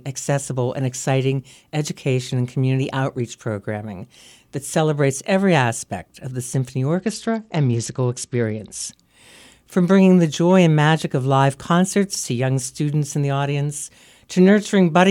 accessible, and exciting education and community outreach programming that celebrates every aspect of the symphony orchestra and musical experience. From bringing the joy and magic of live concerts to young students in the audience, to nurturing budding